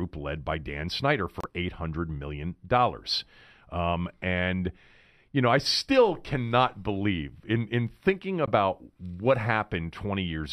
led by Dan Snyder for $800 million. Um, and you know, I still cannot believe in, in thinking about what happened 20 years